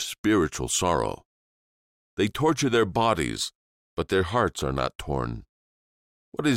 spiritual sorrow. They torture their bodies, but their hearts are not torn. What